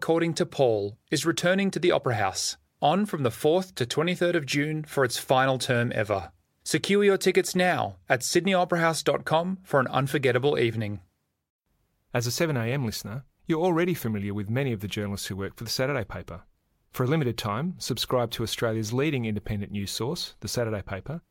According to Paul is returning to the Opera House on from the 4th to 23rd of June for its final term ever. Secure your tickets now at sydneyoperahouse.com for an unforgettable evening. As a 7am listener, you're already familiar with many of the journalists who work for the Saturday paper. For a limited time, subscribe to Australia's leading independent news source, the Saturday paper,